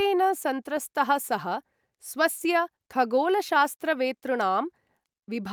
सन्त्रस्तः सः, स्वस्य खगोलशास्त्रवेतृॄणां,